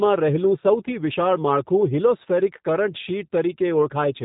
રહેલું સાૈથી વિશાળ માળખું હિલોસ્ફેરિક કરન્ટ શીટ તરીકે ઓળખાય